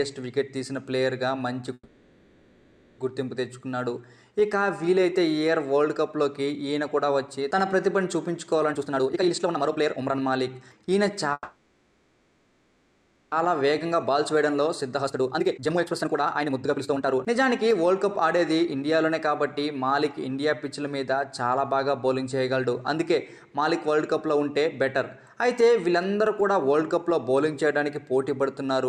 highest wicket తీసిన ప్లేయర్గా మంచి గుర్తింపు తెచ్చుకున్నాడు ఇక వీలైతే ఈ ఇయర్ వరల్డ్ కప్లోకి ఈయన కూడా వచ్చి తన ప్రతిభను చూపించుకోవాలని చూస్తున్నాడు ఇక ఈ లిస్టులో ఉన్న మరో ప్లేయర్ ఉమ్రాన్ మాలిక్ ఈయన చాలా వేగంగా బాల్స్ వేయడంలో సిద్ధహస్తుడు అందుకే జమ్మూ ఎక్స్ప్రెస్ అని కూడా ఆయన్ని ముద్దుగా పిలుస్తూ ఉంటారు నిజానికి వరల్డ్ కప్ ఆడేది ఇండియాలోనే కాబట్టి మాలిక్ ఇండియా పిచ్ల మీద చాలా బాగా బౌలింగ్ చేయగలడు అందుకే మాలిక్ వరల్డ్ కప్లో ఉంటే బెటర్ అయితే వీళ్ళందరూ కూడా వరల్డ్ కప్లో బౌలింగ్ చేయడానికి పోటీ పడుతున్నారు